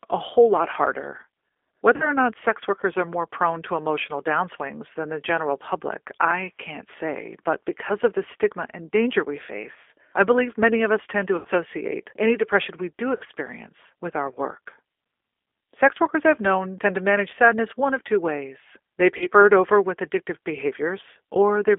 a whole lot harder. Whether not sex workers are more prone to emotional downswings than the general public, I can't say, but because of the stigma and danger we face, I believe many of us tend to associate any depression we do experience with our work. Sex workers I've known tend to manage sadness one of two ways they paper it over with addictive behaviors, or they